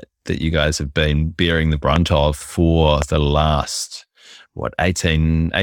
that you guys have been bearing the brunt of for the last what 18,